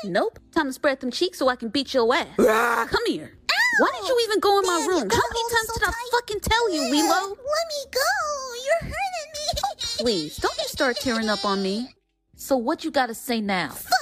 Nope. Time to spread them cheeks so I can beat your ass. Come here. Ow! Why did you even go in Damn, my room? How many times so did tight. I fucking tell you, Lilo? Let me go! You're hurting me! Oh, please, don't you start tearing up on me. So what you gotta say now? Fuck